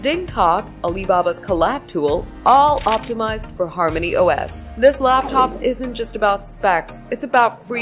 DingTalk, Alibaba's collab tool, all optimized for Harmony OS. This laptop isn't just about specs, it's about